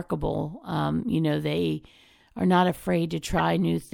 remarkable. Um, you know, they are not afraid to try new